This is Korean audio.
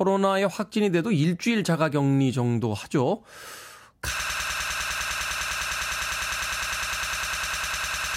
코로나에 확진이 돼도 일주일 자가 격리 정도 하죠. 이야기를